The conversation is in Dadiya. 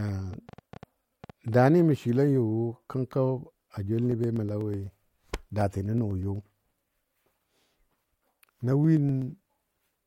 Daani mə swɨlen yɔ wo kənkɔ a joulni be mə lawoi datinɔ no yo. Na win